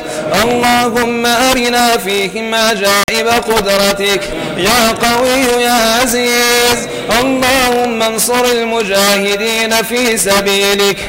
اللهم أرنا فيهم عجائب قدرتك يا قوي يا عزيز اللهم انصر المجاهدين في سبيلك